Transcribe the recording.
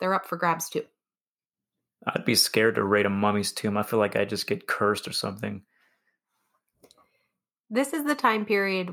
they're up for grabs too. I'd be scared to raid a mummy's tomb. I feel like I would just get cursed or something. This is the time period